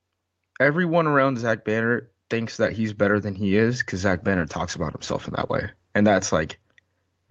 everyone around Zach Banner thinks that he's better than he is because Zach Banner talks about himself in that way, and that's like,